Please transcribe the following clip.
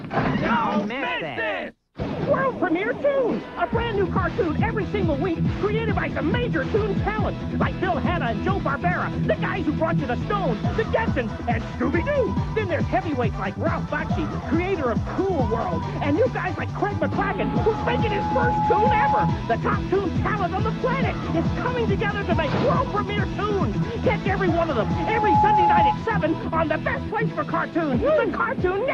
Don't miss this! World Premiere Toons! A brand new cartoon every single week, created by some major Toon talent, like Bill Hanna and Joe Barbera, the guys who brought you the Stones, the Jetsons, and Scooby-Doo! Then there's heavyweights like Ralph Bakshi, creator of Cool World, and new guys like Craig McCracken, who's making his first toon ever! The top Toon talent on the planet is coming together to make World Premiere Toons! Catch every one of them every Sunday night at 7 on the best place for cartoons, the Cartoon